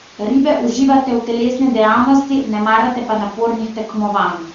Ribe uživate v telesni dejavnosti, ne marate pa napornih tekmovanj.